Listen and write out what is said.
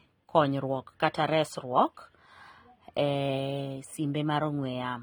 konyruok kata resruok e simbe mar ong'we yamo.